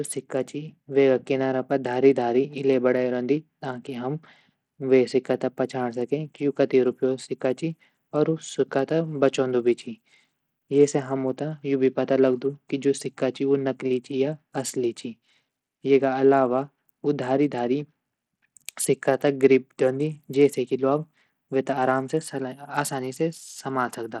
सिक्का ची वेगा किनारा पर धारी धारी इल्ले बढ़ायी रौंदी ताकि हम वे सिक्का त पछाण सके कि ऊ कथी रुपयो सिक्का ची और ऊ सिक्का त बचौंदू भी ची ये से हमू त यू भी पता लगदू कि जू सिक्का ची ऊ नमली ची या असली ची येगा अलावा ऊ धारी धारी सिक्का त ग्रिप ड्यौदी जैसे की ल्वोग वेता आराम से आसानी से संभाल सकदा।